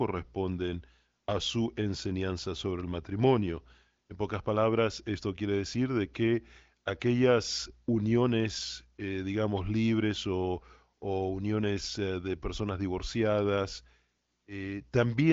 corresponden a su enseñanza sobre el matrimonio. En pocas palabras, esto quiere decir de que aquellas uniones, eh, digamos, libres o, uniones eh, de personas divorciadas, eh, también